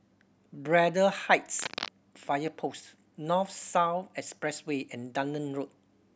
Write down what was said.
Braddell Heights Fire Post North South Expressway and Dunearn Road